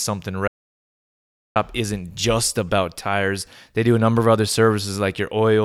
something right. shop isn't just about tires, they do a number of other services like your oil,